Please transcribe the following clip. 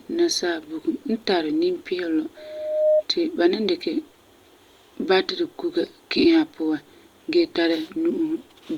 nasaa bugum n tari nimpiilum ti ba ni dikɛ bateri kuga ki'iha a puan gee tara